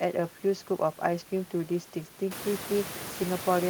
add A few scoops of Ice Cream to this distinctively Singaporean